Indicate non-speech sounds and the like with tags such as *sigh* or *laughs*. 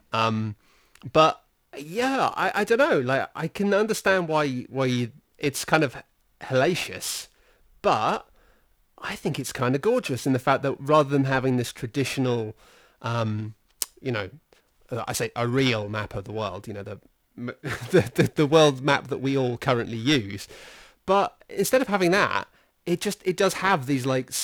Um but yeah, I, I don't know. Like I can understand why why you, it's kind of hellacious, but I think it's kind of gorgeous in the fact that rather than having this traditional, um, you know, I say a real map of the world, you know, the, *laughs* the, the the world map that we all currently use, but instead of having that, it just it does have these like